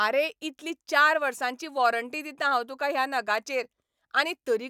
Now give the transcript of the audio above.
आरे इतली चार वर्सांची वॉरंटी दितां हांव तुका ह्या नगाचेर, आनी तरीकय